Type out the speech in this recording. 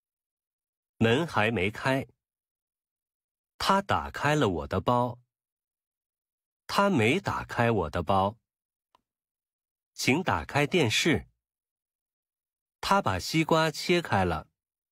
门还没开。他打开了我的包。他没打开我的包。请打开电视。他把西瓜切开了。